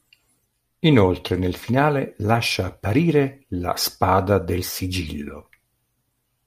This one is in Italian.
Inoltre nel finale lascia apparire la "Spada del sigillo".